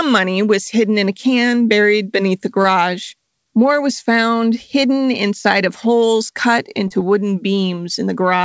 money was hidden in a can buried beneath the garage. More was found hidden inside of holes cut into wooden beams in the garage.